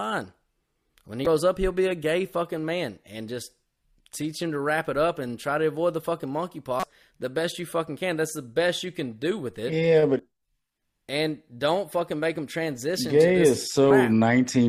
fine. When he grows up, he'll be a gay fucking man, and just teach him to wrap it up and try to avoid the fucking monkeypox the best you fucking can. That's the best you can do with it. Yeah, but and don't fucking make them transition. Gay is so crap.